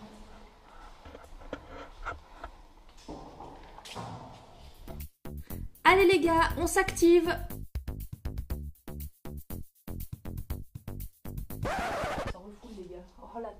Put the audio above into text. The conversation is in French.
Allez les gars, on s'active Oh la